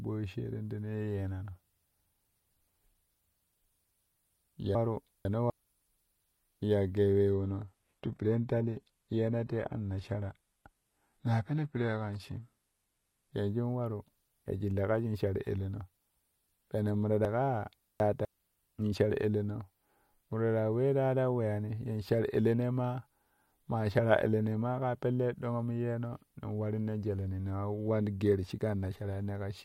ɓooi sheren dene ye yeenano yano waru ya gee we wono ti piren tali yena tei annasara naa peno piree kan shim yanju waru yaji leƙa shim shar eleno pene moɗa daa teƙa ya ins shar eleno moɗa ɗaa we ɗaa ta weyani in shar elenei maa ma shara elenei maa ka pella ɗok mo yeeno in warinnen jeleni nen wa wan geeru shik anasara ne ka